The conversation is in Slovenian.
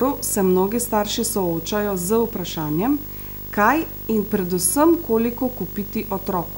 se mnogi starši soočajo z vprašanjem, kaj in predvsem koliko kupiti otroku.